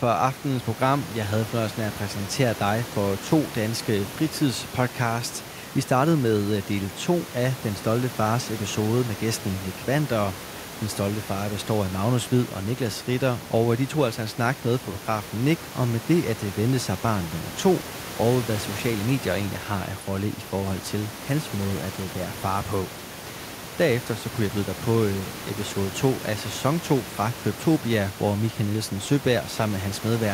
for aftenens program. Jeg havde fornøjelsen af at præsentere dig for to danske fritidspodcast. Vi startede med øh, del 2 af Den Stolte Fars episode med gæsten Nick Vander. Den Stolte Far består af Magnus Hvid og Niklas Ritter, og øh, de to altså en snak med fotografen Nick om med det at øh, vente sig barn nummer 2. og hvad sociale medier egentlig har af rolle i forhold til hans måde at være far på. Derefter så kunne jeg byde dig på øh, episode 2 af sæson 2 fra Kryptopia, hvor Mika Nielsen Søberg sammen med hans medværter